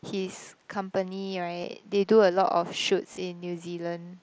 his company right they do a lot of shoots in New Zealand